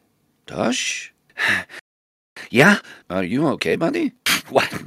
Tosh? yeah? Are you okay, buddy? What,